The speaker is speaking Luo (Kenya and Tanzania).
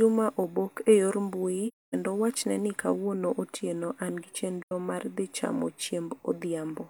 Juma obok e yor mbui kendo wachne ni kawuono otieno an gi chenro mar dhi chamo chiemb odhiambo.